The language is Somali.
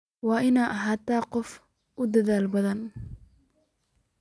Waad ina ahatahy qof aad udadhal badhan.